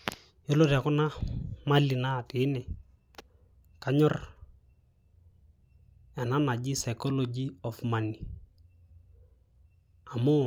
Yiolo tekuna mali naatiiene kanyor ena naji sycology of money amuu